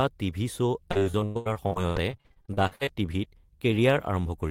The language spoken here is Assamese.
টি.ভি. শ্ব’ আয়োজন কৰাৰ সময়তে দাসে টি.ভি.ত কেৰিয়াৰৰ আৰম্ভ